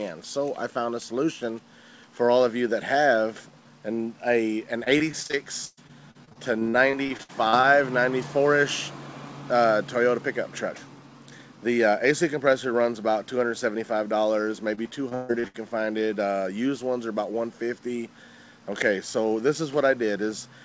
can. So I found a solution for all of you that have an a an 86 to 95, 94 ish uh, Toyota pickup truck. The uh, AC compressor runs about $275, maybe 200 if you can find it. Uh, used ones are about 150. Okay, so this is what I did is